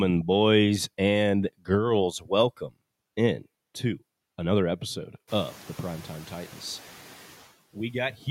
boys and girls, welcome in to another episode of the Primetime Titans. We got